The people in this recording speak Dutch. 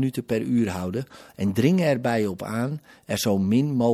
minuten per uur houden en dringen erbij op aan er zo min mogelijk